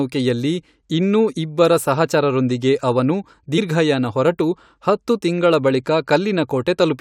ನೌಕೆಯಲ್ಲಿ ಇನ್ನೂ ಇಬ್ಬರ ಸಹಚರರೊಂದಿಗೆ ಅವನು ದೀರ್ಘಯಾನ ಹೊರಟು ಹತ್ತು ತಿಂಗಳ ಬಳಿಕ ಕಲ್ಲಿನಕೋಟೆ ತಲಪಿದ.